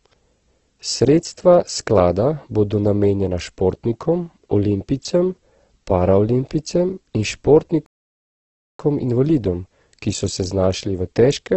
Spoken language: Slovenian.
Sredstva sklada bodo namenjena športnikom, olimpijcem, paraolimpijcem in športnikom invalidom, ki so se znašli v težkem